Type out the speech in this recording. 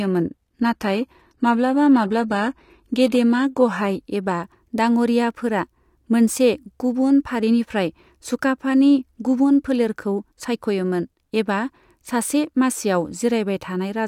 जायोमोन, नाथाय माब्लाबा माब्लाबा गेदेमा गहाइ एबा डाङ'रियाफोरा मोनसे गुबुन फारिनिफ्राय सुकाफानि गुबुन फोलेरखौ सायख'योमोन एबा सासे मासिआव जिरायबाय थानाय